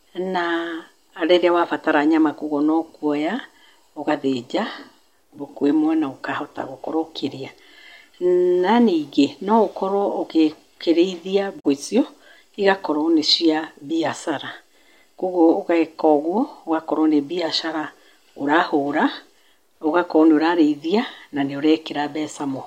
na rĩrĩa wabatara nyama koguo no kuoya ũgathĩnja mbũkũ imwe na ũkahota gũkorwo ũkĩrĩa. Na ningĩ, noũkorwo ũkĩrĩithia icio, igakorwo nĩ cia mbiacara. Koguo ũgeka ũguo, ũgakorwo nĩ mbiachara ũrahũra. Ũgakorwo nĩ ũrarĩithia na nĩ ũrekĩra mbeca